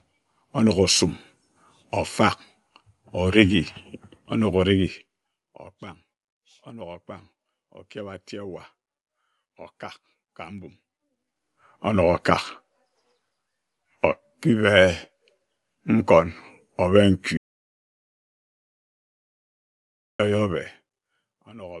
onogor osum ofak origi okpong onogor okpong okeb ati owa okak ka mbum onogor okak okibe nkon obe nkui oyorbe onongor